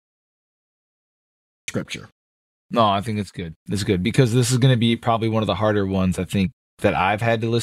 scripture. No, I think it's good. It's good because this is going to be probably one of the harder ones, I think, that I've had to